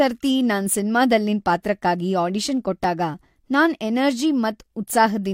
ಸರ್ತಿ ನಾನ್ ಸಿನ್ಮಾ ದಲ್ಲಿನ್ ಪಾತ್ರಕ್ಕಾಗಿ ಆಡಿಷನ್ ಕೊಟ್ಟಾಗ ನಾನ್ ಎನರ್ಜಿ ಮತ್ ಉತ್ಸಾಹದಿಂದ್